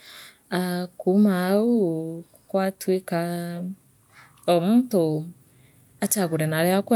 aa kuuma au gwatwikaa oo muntu aachagure naaria